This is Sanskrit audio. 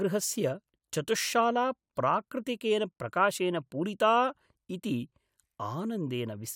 गृहस्य चतुश्शाला प्राकृतिकेन प्रकाशेन पूरिता इति आनन्देन